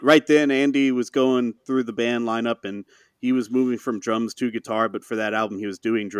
right then, Andy was going through the band lineup, and he was moving from drums to guitar. But for that album, he was doing